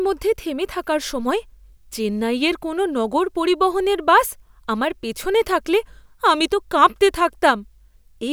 মধ্যে থেমে থাকার সময় চেন্নাইয়ের কোনও নগর পরিবহণের বাস আমার পেছনে থাকলে আমি তো কাঁপতে থাকতাম। এই